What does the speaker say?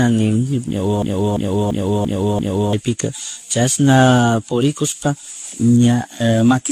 nin, o chaypika chashna purikush pa ña